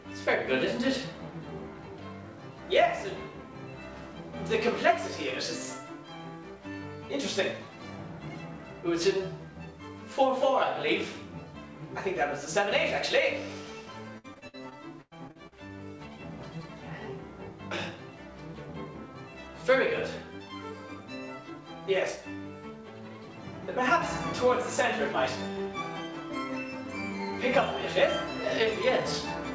It's very good, isn't it? Yes! It, the complexity of it is interesting. It was in 4-4, I believe. I think that was the 7-8, actually. Very good. Yes. perhaps towards the centre it might. Pick up a bit, yes? Uh, yes.